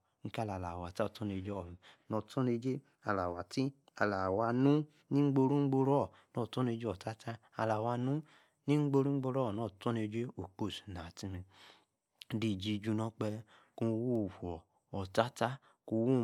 ni kala-swor, attor, tot ustonijay, ala-awor affi ni gboro- bomo, oto nigboro, Ostatea, alá awo anu-ni gboro-boro, mitomniday, uttatar, disi-dun- nokpake kuu wi-Ofua kor, taa, taa- Kun wee